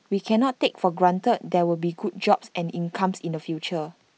we cannot take for granted there will be good jobs and incomes in the future